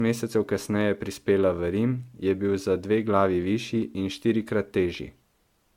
mesecev kasneje prispela v Rim, je bil za dve glavi višji in štirikrat težji.